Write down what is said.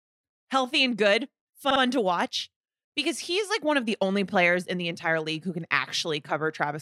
healthy and good, fun to watch because he's like one of the only players in the entire league who can actually cover Travis